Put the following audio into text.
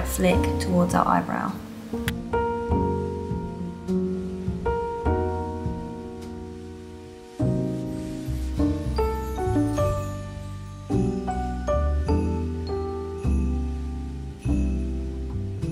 flick towards our eyebrow.